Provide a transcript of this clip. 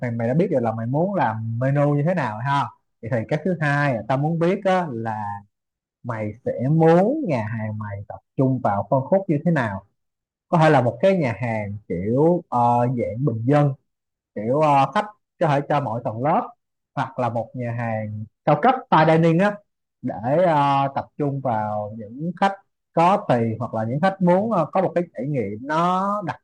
mày mày đã biết rồi là mày muốn làm menu như thế nào rồi ha vậy thì cái thứ hai là tao muốn biết á, là mày sẽ muốn nhà hàng mày tập trung vào phân khúc như thế nào có thể là một cái nhà hàng kiểu ờ, dạng bình dân kiểu ờ, khách có thể cho mọi tầng lớp hoặc là một nhà hàng cao cấp fine dining á để ờ, tập trung vào những khách có tiền hoặc là những khách muốn ờ, có một cái trải nghiệm nó đặc